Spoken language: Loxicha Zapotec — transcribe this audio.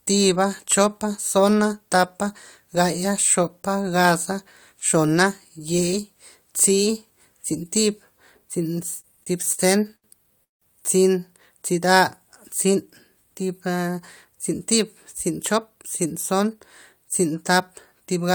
thiba chopa tsona thapa gaya xopa gaza xona yei tzi tzi thib thib- tzi- thib zen tzin tzida tzi'n thib- tzin thiba tzin chop tzin tson tzin thap thib